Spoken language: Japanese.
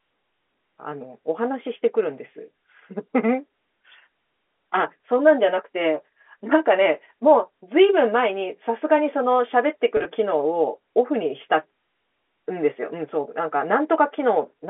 あの、お話ししてくるんです。あ、そんなんじゃなくて、なんかね、もうずいぶん前にさすがにその喋ってくる機能をオフにしたんですよ。うん、そう、なんかなんとか機能、